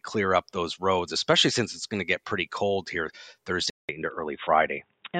clear up those roads, especially since it's going to get pretty cold here Thursday night into early Friday. And